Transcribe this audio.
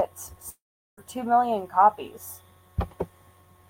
Hits", sold two million copies.